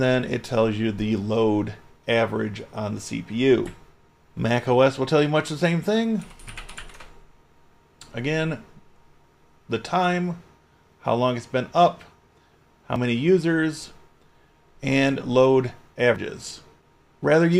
then it tells you the load average on the CPU. Mac OS will tell you much the same thing. Again, the time, how long it's been up, how many users, and load averages. Rather